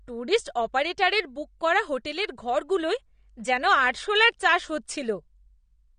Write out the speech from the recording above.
Tourist অপারেটারের book করা হোটেলের ঘরগুলোয় যেন আরশোলার চাষ হচ্ছিল!